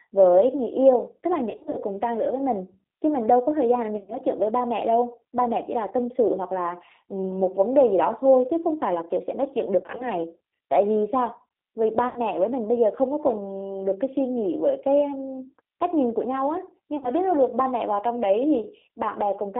với người yêu tức là những người cùng trang lứa với mình chứ mình đâu có thời gian để mình nói chuyện với ba mẹ đâu ba mẹ chỉ là tâm sự hoặc là ừ, một vấn đề gì đó thôi chứ không phải là kiểu sẽ nói chuyện được cả ngày tại vì sao vì ba mẹ với mình bây giờ không có cùng được cái suy nghĩ với cái um, cách nhìn của nhau á nhưng mà biết đâu được ba mẹ vào trong đấy thì bạn bè cùng trang